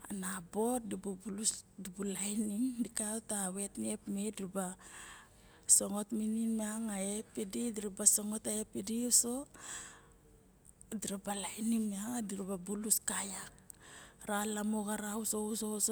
ana bo dibu minin miang a ep kidi, diraba lainim yak diraba bulus ka ya ra lamo xa ra uso uso